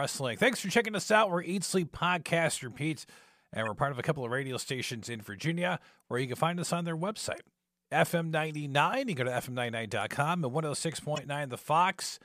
wrestling. Thanks for checking us out. We're Eat Sleep Podcast Repeat, and we're part of a couple of radio stations in Virginia where you can find us on their website, FM99. You go to FM99.com and 106.9 The Fox